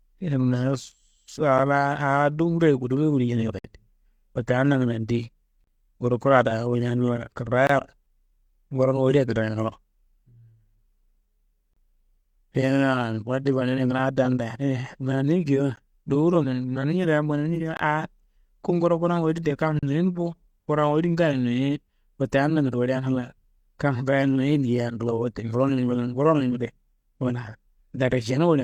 «hesitation» aa laa aa dumburoye gudomi gulnjinaye kadaa. Wotte adi nangando, yendi nguro kura daa woleana laa krayiyaro, nguronum wolia krayiya ngla wo. Yahaa manande manawunea kuna adi daan dayina ye, mananimi geyiwa, nduwuroye mananimi, mananimia daa mananiminuwa aa ku nguro kura n woli n tea kam noyinu bo, kura n woli n ngaayo noyiye, wote adi nangando woleana laa kamma ngaayo noyi dia ngla wo, wote ngurombe wala, darajenu waleana